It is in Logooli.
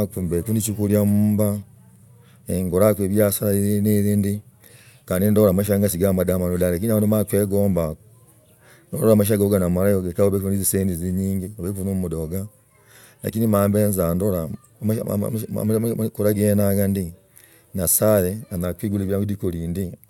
mbeku ne chukuria mumba engolaka biashara byana hibi ndi kandi nindola amaisha kanje sikala amadamanu dabe lakini anyuma yano kwagambaa nolola amaisha koko na amalahi kinyekha obekho na tzisendi tzingingi obeku no omudoka lakini mala ambetza na ndola kulagendanga ndi nyasaye anyala kuigula lidiku lindi